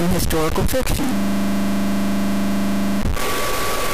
historical fiction.